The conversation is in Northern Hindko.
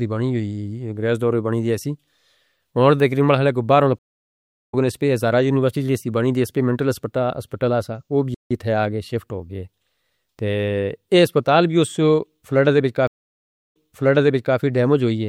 دی بنی ہوئی ہے۔ انگریز دور دی بنی دی ہے سی۔ وہاں دے قریباً حالہ گباراں گئے ہیں۔ اس پہ ہزارت جی نے بچی جیسی بنی دی اس پہ منٹل اسپتال آسا۔ وہ بھی اتھے آگے شفٹ ہو گئے۔ یہ اسپتال بھی اس سے فلڈ دی بھی کافی ڈیمیج ہوئی